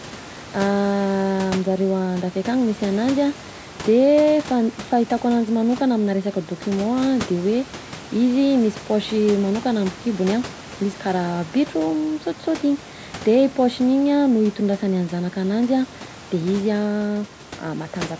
aminjareo andafy akany misy ananjy an, de fahitako ananjy manokana aminà resaka document an de hoe izy misy poche manokana amin’ny kibony an, izy karaha bitro misaotisaoty iny, de poche iny no itondrasany an’ny zanaka ananjy an, de izy an matanjaka